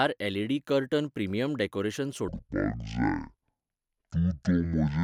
LED. Curtain premium decoration सोडपाक जाय, तूं तो म्हजे